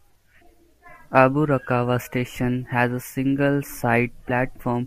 Aburakawa Station has a single side platform